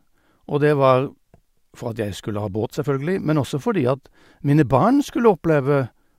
Og det var for at jeg skulle ha båt, selvfølgelig, men også fordi at mine barn skulle oppleve